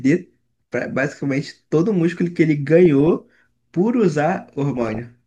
pra- basicamente todo o músculo que ele ganhou por usar hormônio.